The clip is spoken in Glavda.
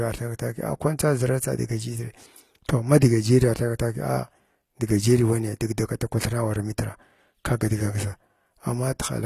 a thaga tzkiya kwantsa zirartsa dga jijira toh ma dga jijirary thwana thig takiya dga jiiri waniya gatig kwathivna awara amitra ka gu dgdʒa amma tihala